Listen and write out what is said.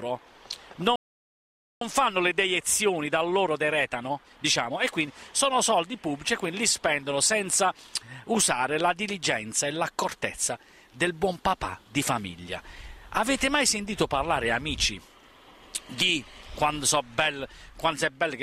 non fanno le deiezioni dal loro deretano, diciamo, e quindi sono soldi pubblici e quindi li spendono senza usare la diligenza e l'accortezza del buon papà di famiglia. Avete mai sentito parlare, amici, di quando, so bel, quando è bello